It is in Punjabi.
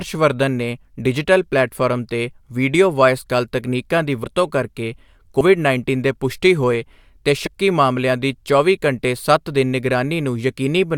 ਹਰਸ਼ ਵਰਧਨ ਨੇ ਡਿਜੀਟਲ ਪਲੇਟਫ਼ਾਰਮ ਤੇ ਵੀਡੀਓ ਵਾਇਸ ਕਾਲ ਤਕਨੀਕਾਂ ਦੀ ਵਰਤੋਂ ਕਰ ਕੇ ਕੋਵਿਡ ਉੱਨੀ ਦੇ ਪੁਸ਼ਟੀ ਹੋਏ ਤੇ ਸ਼ੱਕੀ ਮਾਮਲਿਆਂ ਦੀ ਚੌਵੀ ਘੰਟੇ ਸੱਤ ਦਿਨ ਨਿਗਰਾਨੀ ਨੂੰ ਯਕੀਨੀ